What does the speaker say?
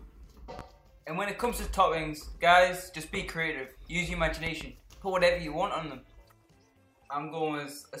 and when it comes to toppings, guys, just be creative. Use your imagination. Put whatever you want on them. I'm going with a